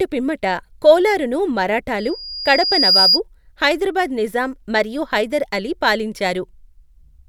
అటుపిమ్మట కోలారును మరాఠాలు, కడప నవాబు, హైదరాబాద్ నిజాం, మరియు హైదర్ అలీ పాలించారు.